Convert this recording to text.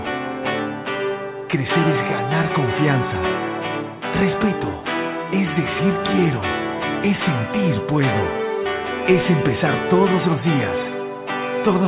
Crecer es ganar confianza. Respeto es decir quiero. Es sentir puedo es empezar todos los días, todos